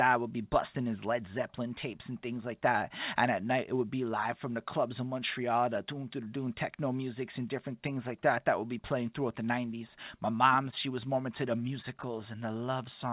dad would be busting his Led Zeppelin tapes and things like that. And at night, it would be live from the clubs in Montreal, the doom to doom techno musics and different things like that that would be playing throughout the 90s. My mom's, she was more into the musicals and the love